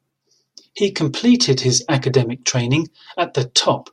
He completed his academic training at the top